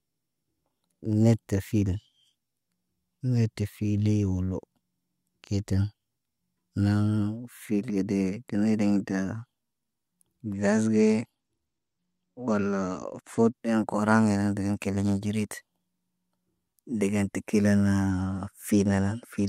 netə fiidin, neete filee wolo kiten. Nəə file deet tenedeɲ ta. Gaz ge, ɓal fot en koraŋg gena degen keleɲa ɟirit. Degen ti kelen fenelan, filen